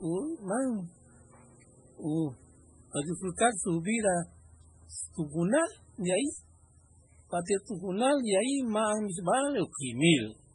uman u a disfrutar su vida tujunal de alli, patij tujunal de alli ma'an mixb'a'al ukimil.